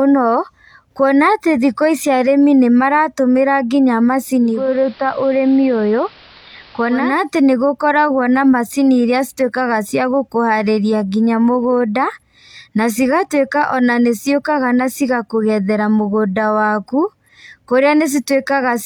mũno, kuona atĩ thikũ ici arĩmi nĩmaratũmĩra nginya macini kũruta ũrĩmi ũyũ, kuona atĩ nĩgũkoragwo na macini iria cituĩkaga cia gũkũharĩria nginya mũgũnda, na cigatuĩka ona nĩciũkaga nacigakũgethera mũgũnda waku, kũrĩa nĩcituĩkaga